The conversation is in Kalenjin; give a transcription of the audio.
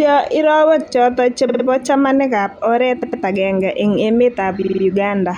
irowek choton chebo chamanik ab oret agenge en emet ab Uganda.